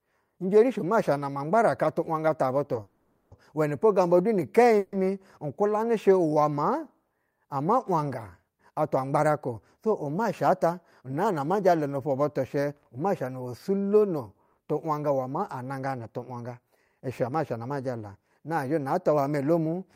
Njerishi umasha na ma ngbaraka tu’wanga ta butu-o. uwɛnɛ po ganiba du ni kɛnyi mi n kwulanɛ shɛ uwɛ maa ama wanga atwa ngbaraka-o so u masha ta unaa na ma jala nofwo butu shɛ umasha na wo sulono tu’ wanga uwɛ maa ananganɛ tu waiga, ishɛ masha na ama jala, nazhɛ unata ya ma douw,